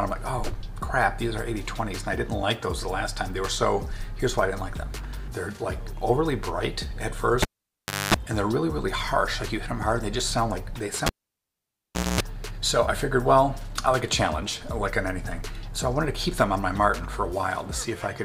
I'm like, oh, crap, these are 8020s and I didn't like those the last time. They were so, here's why I didn't like them. They're like overly bright at first and they're really, really harsh. Like you hit them hard they just sound like, they sound So I figured, well, I like a challenge, I like on anything. So I wanted to keep them on my Martin for a while to see if I could,